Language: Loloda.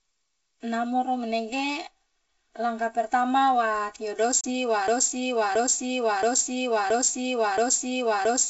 namoro nege l langka pertama wa tiodosi wa